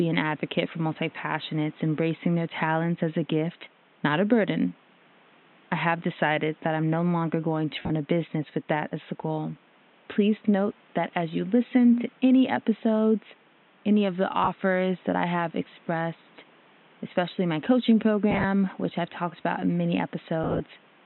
be an advocate for multi passionates embracing their talents as a gift, not a burden, I have decided that I'm no longer going to run a business with that as the goal. Please note that as you listen to any episodes, any of the offers that I have expressed, especially my coaching program, which I've talked about in many episodes,